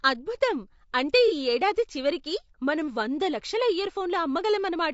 అద్భుతం! అంటే ఈ ఏడాది చివరికి మనం వంద లక్షల ఇయర్ఫోన్లు అమ్మగలమన్నమాట!